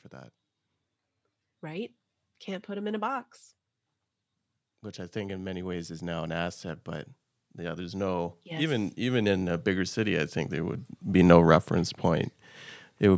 for that right can't put them in a box which i think in many ways is now an asset but yeah there's no yes. even even in a bigger city i think there would be no reference point it would